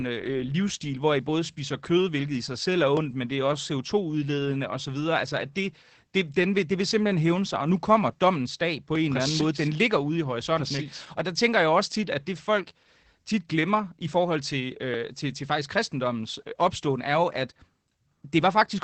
øh, livsstil, hvor I både spiser kød, hvilket i sig selv er ondt, men det er også CO2-udledende osv., altså at det, det, den vil, det vil simpelthen hævne sig, og nu kommer dommens dag på en Præcis. eller anden måde. Den ligger ude i horisonten. Ikke? Og der tænker jeg også tit, at det folk tit glemmer i forhold til, øh, til, til faktisk kristendommens øh, opståen, er jo, at det var faktisk